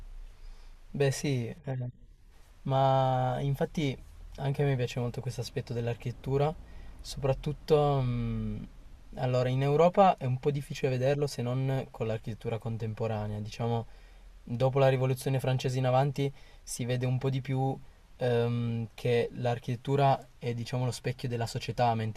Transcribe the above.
Beh, sì, eh. Ma infatti anche a me piace molto questo aspetto dell'architettura, soprattutto mh, allora in Europa è un po' difficile vederlo se non con l'architettura contemporanea, diciamo dopo la rivoluzione francese in avanti si vede un po' di più ehm, che l'architettura è diciamo lo specchio della società, mentre